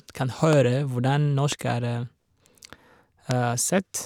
Kan høre hvordan norsk er sett.